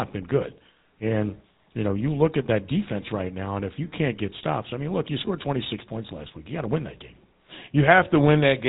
been good. And you know, you look at that defense right now, and if you can't get stops, I mean, look, you scored 26 points last week. You got to win that game. You have to win that